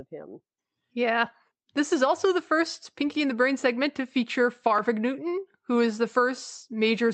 of him. Yeah, this is also the first Pinky and the Brain segment to feature Farfig Newton, who is the first major